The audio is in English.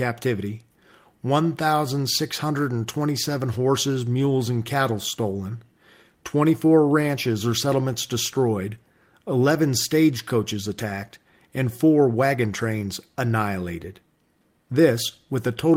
captivity, 1,627 horses, mules, and cattle stolen, 24 ranches or settlements destroyed, 11 stagecoaches attacked, and 4 wagon trains annihilated. This, with a total